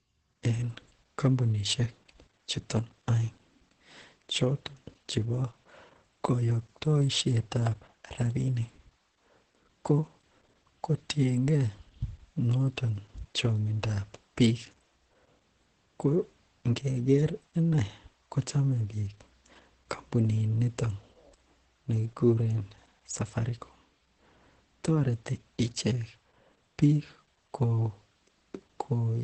En kampunisiek chuton aeng, chebo kayaktaisieta. Rabinik ko kotienge chang'intab bik ih ko ingeker inei kochame bik kampunit niton kikuren safaricom. Tareti icheket bik ko